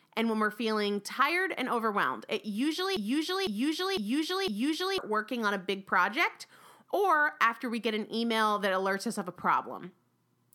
and when we're feeling tired and overwhelmed. It usually working on a big project or after we get an email that alerts us of a problem.